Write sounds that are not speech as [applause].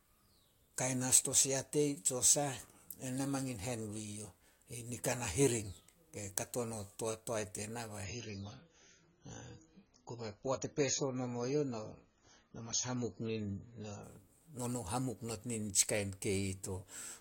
Kain as to siatei tso sah, ena mangin hen gu youh. I nika na hiring, e kato no to- toae tena bai hiring on. [hesitation] Kobe poat e peso nomo youh, no- no mas hamuk nin na, no mas nono hamuk not nin nitsi kain kei ih